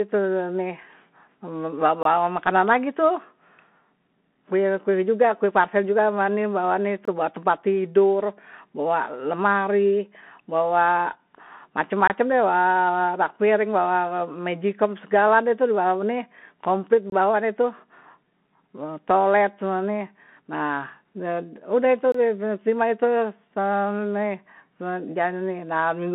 gtu, bawa makanan lagi tuh, kuih juga, kuih parcel juga, bawa tempat tidur, bawa lemari, bawa macem-macem deh, bawa rak piring, bawa magicom segalanya tu, bawa komplet, bawa tolet, nah, udah tu, udah terima tu, nah, minggu